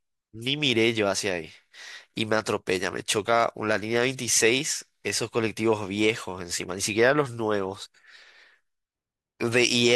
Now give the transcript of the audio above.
ni miré yo hacia ahí. Y me atropella, me choca un- la línea 26 esos colectivos viejos encima, ni siquiera los nuevos. De